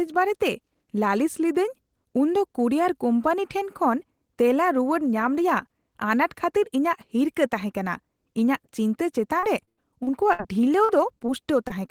ᱵᱟᱨᱮᱛᱮ ᱞᱟᱹᱞᱤᱥ ᱞᱤᱫᱟᱹᱧ ᱩᱱᱫᱚ ᱠᱩᱨᱤᱭᱟᱨ ᱠᱳᱢᱯᱟᱱᱤ ᱴᱷᱮᱱ ᱠᱷᱚᱱ ᱛᱮᱞᱟ ᱨᱩᱣᱟᱹᱲ ᱧᱟᱢ ᱨᱮᱭᱟᱜ ᱟᱱᱟᱴ ᱠᱷᱟᱹᱛᱤᱨ ᱤᱧᱟᱹᱜ ᱦᱤᱨᱠᱟᱹ ᱛᱟᱦᱮᱸ ᱠᱟᱱᱟ ᱾ ᱤᱧᱟᱹᱜ ᱪᱤᱱᱛᱟᱹ ᱪᱮᱛᱟᱱ ᱨᱮ ᱩᱱᱠᱩᱣᱟᱜ ᱰᱷᱤᱞᱟᱹᱣ ᱫᱚ ᱯᱩᱥᱴᱟᱹᱣ ᱛᱟᱦᱮᱸ